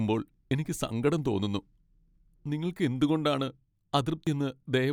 എനിക്ക് സങ്കടം തോന്നുന്നു. നിങ്ങൾക്ക് എന്തുകൊണ്ടാണ് അതൃപ്തി എന്ന്